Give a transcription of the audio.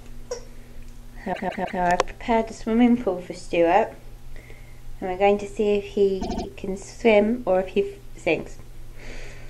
So I've prepared a swimming pool for Stuart and we're going to see if he can swim or if he sinks.